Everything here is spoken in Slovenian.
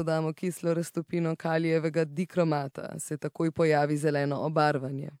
dodamo kislo raztopino kalijevega dikromata, se takoj pojavi zeleno obarvanje.